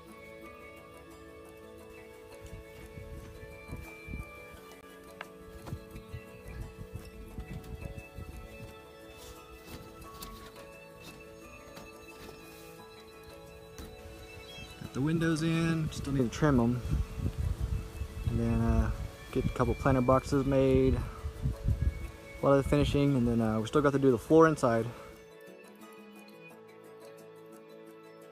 the windows in, still need to trim them. And then uh, get a couple planter boxes made, a lot of the finishing, and then uh, we still got to do the floor inside.